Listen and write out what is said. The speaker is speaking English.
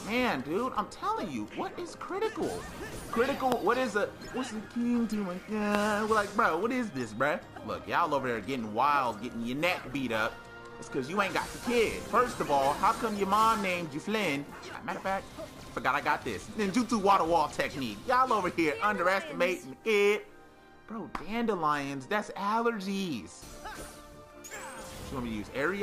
Man, dude, I'm telling you, what is critical? Critical, what is a, what's the king to my god? We're like, bro, what is this, bro? Look, y'all over there getting wild, getting your neck beat up. It's because you ain't got the kid. First of all, how come your mom named you Flynn? Matter of fact, forgot I got this. Ninjutsu water wall technique. Y'all over here underestimating the kid. Bro, dandelions, that's allergies. You want me to use Aero?